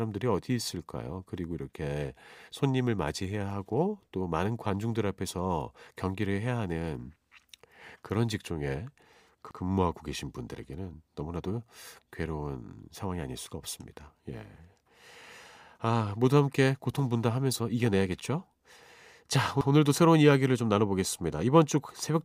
사람들이 어디 있을까요? 그리고 이렇게 손님을 맞이해야 하고 또 많은 관중들 앞에서 경기를 해야 하는 그런 직종에 근무하고 계신 분들에게는 너무나도 괴로운 상황이 아닐 수가 없습니다. 예. 아, 모두 함께 고통 분담하면서 이겨내야겠죠? 자, 오늘도 새로운 이야기를 좀 나눠보겠습니다. 이번 주 새벽다방이